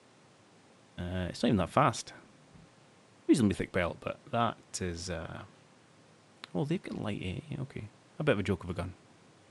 Uh, it's not even that fast. Reasonably thick belt, but that is... Uh, Oh, they've got light AA, eh, eh, okay. A bit of a joke of a gun.